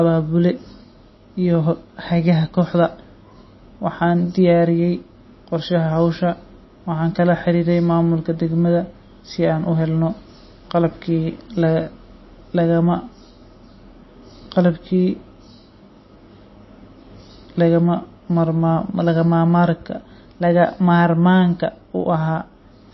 abaabule iyo hagaha kooxda. Waxaan diyaariyay qorshaha hawsha, waxaan kala xiriiray maamulka degmada si aan u helno qalabkii lagama maarmaanka u ahaa,